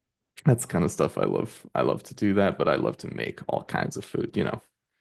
that's kind of stuff I love. I love to do that, but I love to make all kinds of food, you know.